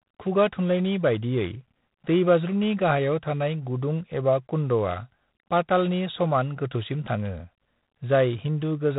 खुगाथुनलायनि बायदियै, दैबाज्रुमनि गाहायाव थानाय गुदुं एबा कुंडआ पातालनि समान गोथौसिम थाङो, जाय हिन्दु